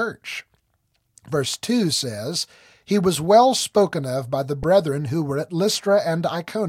church. Verse 2 says, He was well spoken of by the brethren who were at Lystra and Iconium.